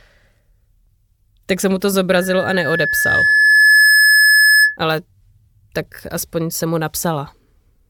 Tak se mu to zobrazilo a neodepsal. Ale tak aspoň jsem mu napsala.